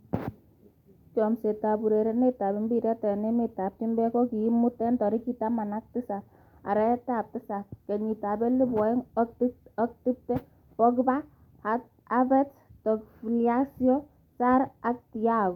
Chomset ab urerenet ab mbiret eng emet ab chumbek komuut 17.07.2020: Pogba, Havertz, Tagliafico, Sarr, Thiago.